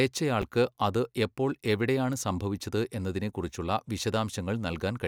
അയച്ചയാള്ക്ക് അത് എപ്പോൾ എവിടെയാണ് സംഭവിച്ചത് എന്നതിനെക്കുറിച്ചുള്ള വിശദാംശങ്ങൾ നൽകാൻ